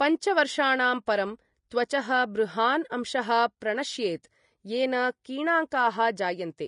पञ्च वर्षाणां परं, त्वचः बृहान् अंशः प्रणश्येत्, येन किणाङ्काः जायन्ते।